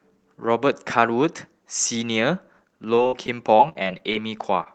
Robet Wood Senior Low Kim Pong and Amy Khor